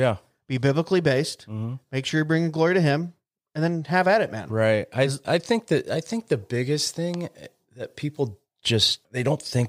Yeah, be biblically based. Mm-hmm. Make sure you're bringing glory to Him, and then have at it, man. Right. I I think that I think the biggest thing that people just they don't think